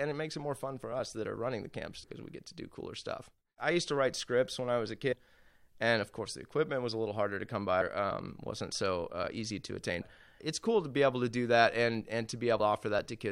and it makes it more fun for us that are running the camps because we get to do cooler stuff. I used to write scripts when I was a kid, and of course the equipment was a little harder to come by younger. Um, wasn't so uh, easy to attain, it's cool to be able to do that and and to be able to offer that to kids